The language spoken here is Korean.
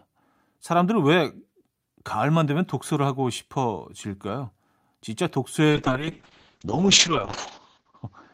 사람들은 왜 가을만 되면 독서를 하고 싶어질까요? 진짜 독서의 달이 너무 싫어요.